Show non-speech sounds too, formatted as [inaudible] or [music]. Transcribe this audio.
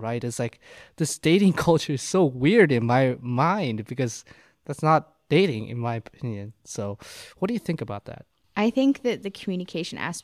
right. It's like this dating [laughs] culture is so weird in my mind because that's not dating in my opinion. So, what do you think about that? I think that the communication aspect